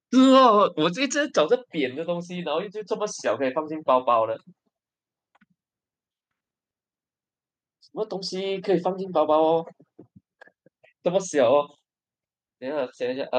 是哦，我这一直在找着扁的东西，然后就这么小可以放进包包了。什么东西可以放进包包哦？这么小哦？等一下，等一下，